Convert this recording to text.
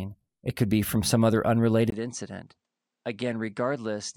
It could be from some other unrelated incident. Again, regardless,